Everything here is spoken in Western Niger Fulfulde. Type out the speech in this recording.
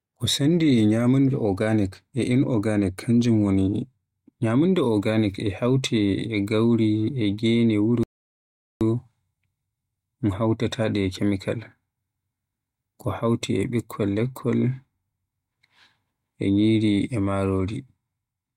Ko sendi ñyamunda organic e inorganic kanjum woni; ñyamunda organic e hawte e gauwri e gene wuro un hawtatade e kemikal. Ko hawti e bikkol lekkol e nyiri e marori.